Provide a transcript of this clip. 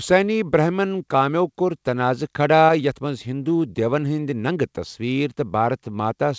حسینٕنۍ برہمن کامٮ۪و کٔر تنازٕ کھڑا، یَتھ منٛز ہندو دیوَن ہٕنٛدۍ ننٛگہٕ تصویٖر، تہٕ بھارت ماتا